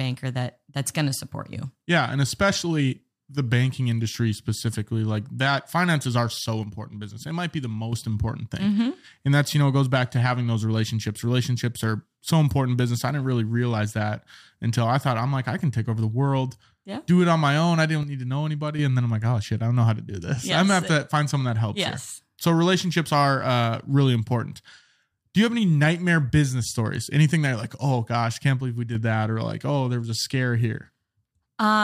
banker that that's going to support you. Yeah, and especially the banking industry specifically like that finances are so important business it might be the most important thing mm-hmm. and that's you know it goes back to having those relationships relationships are so important business i didn't really realize that until i thought i'm like i can take over the world yeah. do it on my own i don't need to know anybody and then i'm like oh shit i don't know how to do this yes. i'm gonna have to find someone that helps yes here. so relationships are uh, really important do you have any nightmare business stories anything that you're like oh gosh can't believe we did that or like oh there was a scare here um